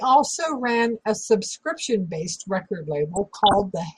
also ran a subscription-based record label called the